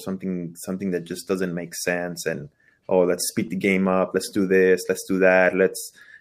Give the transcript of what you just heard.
something something that just doesn't make sense. And oh, let's speed the game up. Let's do this. Let's do that. Let's